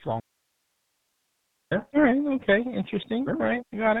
stronger yeah all right okay interesting yeah. all right got